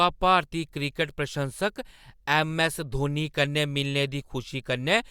भारती cricket प्रशंसक M S. Dhoni कन्नै मिलने दी खुशी कन्नै